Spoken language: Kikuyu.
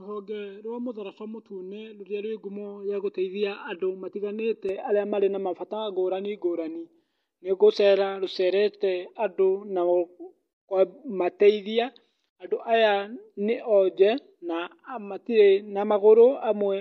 Rũhonge rwa mũtharaba mũtune rũrĩa rwĩ ngumo ya gũteithia andũ matiganĩte arĩa marĩ na mabata ngũrani ngũrani, nĩ gũcera rũcerete andũ na kũmateithia. Andũ aya nĩ onje na matirĩ na magũrũ, amwe